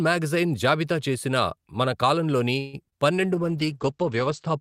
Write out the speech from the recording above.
magazine జాబితా చేసిన మన కాలంలోని పన్నెండు మంది గొప్ప వ్యవస్థాపకులలో